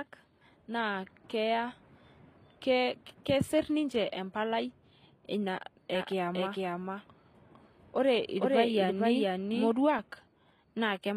naa keea, keesir ninchee empalai enia ekiama. Ore irpayiani moruak naa